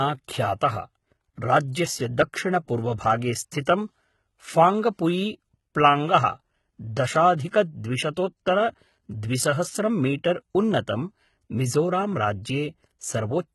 ख्यातः, राज्यस्य दक्षिणपूर्वभागे स्थितं फाङ्गपुयी त्लाङ्गः दशाधिकद्विशतोत्तरद्विसहस्रं मीटर् उन्नतं मिजोरम्राज्ये